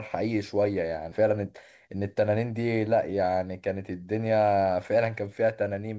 حقيقي شوية يعني فعلا ان إن التنانين دي لا يعني كانت الدنيا فعلا كان فيها تنانين